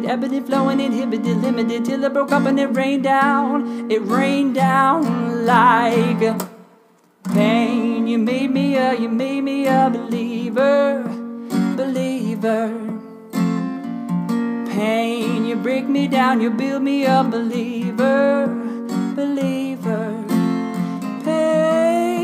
flow and flowing, inhibited, limited, till it broke up and it rained down. It rained down like pain. You made me a, you made me a believer, believer. Pain, you break me down, you build me a believer, believer. Pain,